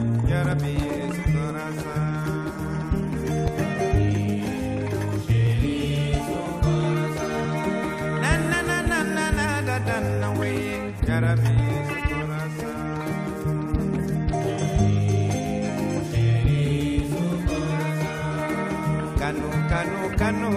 yarabi Where are